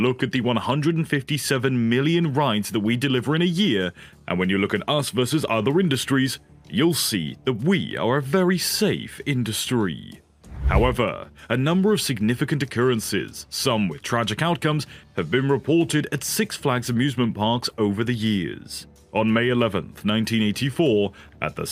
look at the 157 million rides that we deliver in a year, and when you look at us versus other industries, you'll see that we are a very safe industry. However, a number of significant occurrences, some with tragic outcomes, have been reported at Six Flags amusement parks over the years on May 11, 1984, at the